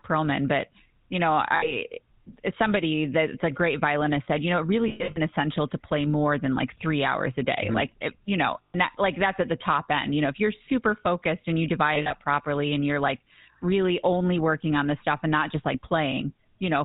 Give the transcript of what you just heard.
Perlman, but you know, I somebody that's a great violinist said, you know, it really isn't essential to play more than like three hours a day. Mm-hmm. Like, it, you know, that, like, that's at the top end. You know, if you're super focused and you divide it up properly and you're like really only working on this stuff and not just like playing, you know,